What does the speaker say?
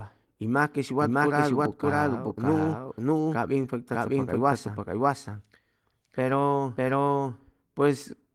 y mas que shi wat curadupʉ ca nuu cap infectachʉcpa cay wasaŋ pero pues